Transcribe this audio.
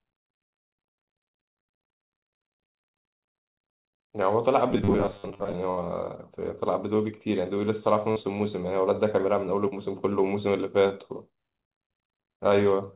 يعني هو طلع قبل دوي اصلا فيعني هو طلع قبل دوي بكتير يعني دوي لسه طلع في نص الموسم يعني الولد ده كان بيلعب من اول الموسم كله والموسم اللي فات و... ايوه